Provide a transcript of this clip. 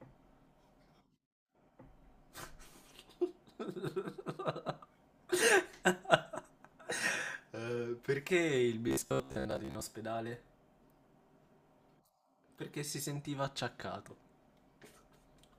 Eh, perché il biscotto è andato in ospedale? Perché si sentiva acciaccato.